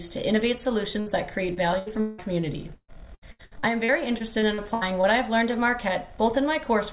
to innovate solutions that create value for my community. I am very interested in applying what I have learned at Marquette, both in my coursework